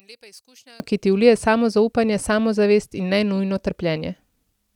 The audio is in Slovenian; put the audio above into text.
in lepa izkušnja, ki ti vlije samozaupanje, samozavest, in ne nujno trpljenje.